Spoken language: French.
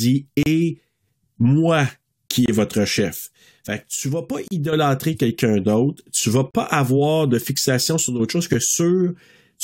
et moi qui est votre chef. Fait que tu vas pas idolâtrer quelqu'un d'autre, tu vas pas avoir de fixation sur d'autres choses que sur tu